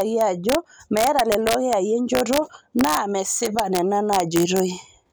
ilkiyia ajo meeta lelo kiyai enchoto naa mesipa nena naajeitoi